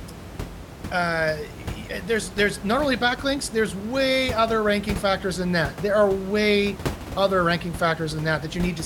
uh, there's there's not only backlinks, there's way other ranking factors in that. There are way other ranking factors in that that you need to